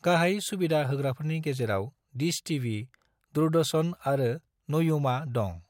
गाहाय सुबिदा होग्राफोरनि गेजेराव डिश टीवी, दूरदर्शन आरो नयूमा दं।